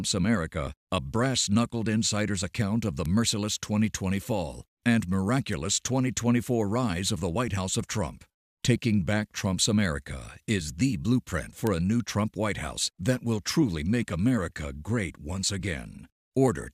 America a brass knuckled insider's account of the merciless 2020 fall and miraculous 2024 rise of the White House of Trump. Taking Back Trump's America is the blueprint for a new Trump White House that will truly make America great once again. Order